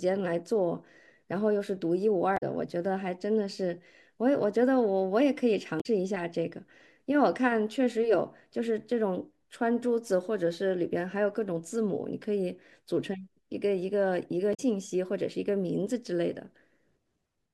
间来做，然后又是独一无二的，我觉得还真的是，我也我觉得我我也可以尝试一下这个，因为我看确实有就是这种穿珠子，或者是里边还有各种字母，你可以组成一个一个一个信息或者是一个名字之类的。